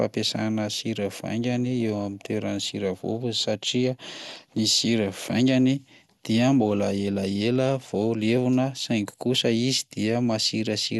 fampiasana sira vaingany eo amin'ny toeran'ny sira vovony satria ny sira vaingany dia mbola elaela vao levona saingy kosa izy dia masirasira